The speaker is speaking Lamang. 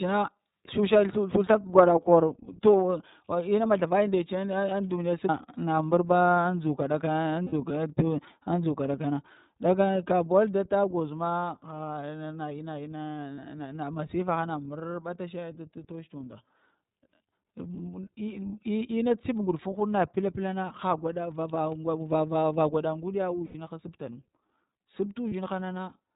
na, susa slusla gwaɗa kor tu ina masla vayiŋ ndets ŋ-ŋ-ŋ duniya səma. Na mbərɓa ndzok ɗaka ŋ ndzoke ŋ ndzoka ɗakana. Ɗa ka ka dzuwal tata a goz ma ha nana nana ina mana nana masifa na, na mbrərɓa tasha t’ wush t'unda, ina tseb ŋguɗufun huɗ na pla-pla na ha gwaɗa va va va gwaɗa ŋguɗiya yzhin p'ta-p'ta nu. Səpot’ uzhinha nana,